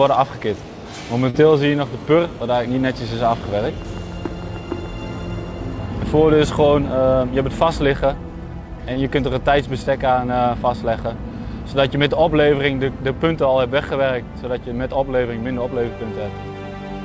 worden afgekit. Momenteel zie je nog de pur, wat eigenlijk niet netjes is afgewerkt. Het voordeel is gewoon, eh, je hebt het vast liggen en je kunt er een tijdsbestek aan vastleggen. Zodat je met de oplevering de, de punten al hebt weggewerkt, zodat je met de oplevering minder opleverpunten hebt.